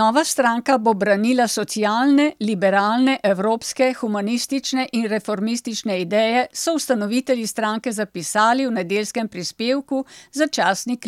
Nova stranka bo branila socialne, liberalne, evropske, humanistične in reformistične ideje, so ustanovitelji stranke zapisali v nedeljskem prispevku za časnik